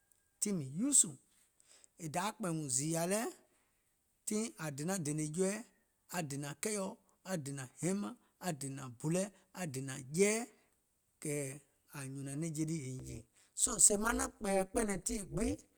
tiŋ mìŋ uusù, e daȧȧ kpɛ̀ɛ̀ùŋ zììyȧ lɛɛ̀, tiŋ aŋ donȧŋ dènè jɔɔɛ̀, aŋ dènȧŋ kɛìɔ̀, aŋ dènȧŋ hɛiŋ mȧŋ, aŋ dènȧŋ bù lɛ, jɛɛ̀ɛ̀, kɛ̀ aŋ nyùnȧŋ nɛ̀ŋje lii è jè. Soo sèè maŋ naȧŋ kpɛ̀ɛ̀yɛ̀ kpɛ̀nɛ̀ŋ tii gbiŋ,